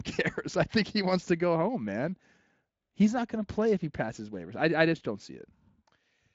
cares. I think he wants to go home, man. He's not going to play if he passes waivers. I, I just don't see it.